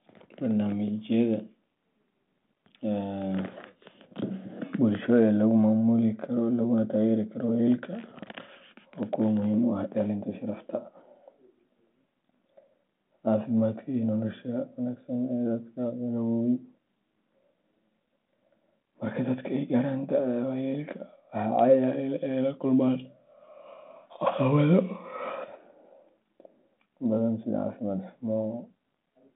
Barnaamijyada bulsho ee lagu maamuli karo laguna taageeri karo waayeelka waa kuwo muhiim u ah ilaalinta sharafta, caafimaadka, iyo nolosha wanaagsan ee dadka gaboobay. Marka dadku ay gaaraan da’da waayeelka, waxaa caadi ah in ay la kulmaan caqabado badan sida caafimaad xumo,